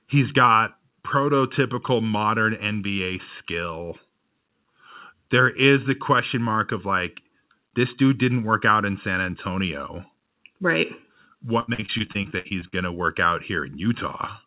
He's got prototypical modern NBA skill. There is the question mark of like this dude didn't work out in San Antonio. Right. What makes you think that he's going to work out here in Utah?